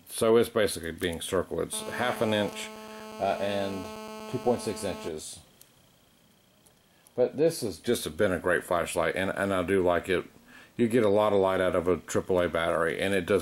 so it's basically being circled. It's half an inch uh, and 2.6 inches. But this has just been a great flashlight, and, and I do like it. You get a lot of light out of a AAA battery, and it doesn't